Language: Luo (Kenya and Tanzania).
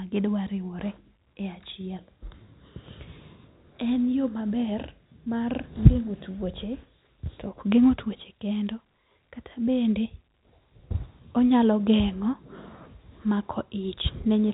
gidwa riwore e achiel. En yo maber mar geng'o tuoche, to ok geng'o tuoche kende kata bende onyalo geng'o mako ich ne